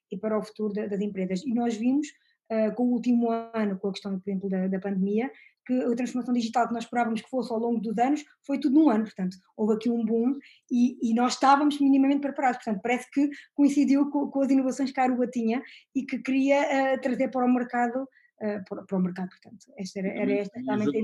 e para o futuro da, das empresas. E nós vimos uh, com o último ano, com a questão, por exemplo, da, da pandemia, que a transformação digital que nós esperávamos que fosse ao longo dos anos foi tudo num ano, portanto, houve aqui um boom e, e nós estávamos minimamente preparados, portanto, parece que coincidiu com, com as inovações que a Aruba tinha e que queria uh, trazer para o mercado eh, para o mercado. Portanto, esta era, era esta realmente